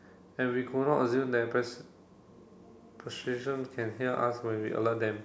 and we could not assume that can hear us when we alert them